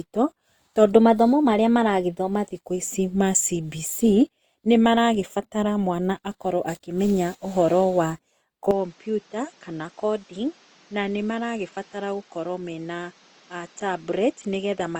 Tondũ mathomo marĩa maragĩthoma thikũ ici ma CBC, nĩ maragĩbatara mwana akorwo akĩmenya ũhoro wa kompyuta kana coding na nĩmaragĩbatara gũkorwo mena tablet nĩgetha